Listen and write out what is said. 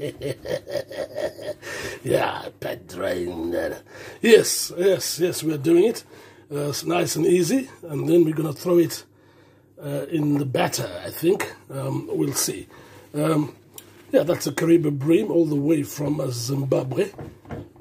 yeah, that. Yes, yes, yes, we're doing it. Uh, it's nice and easy, and then we're going to throw it uh, in the batter, I think. Um, we'll see. Um, yeah, that's a Kariba bream all the way from uh, Zimbabwe. Uh,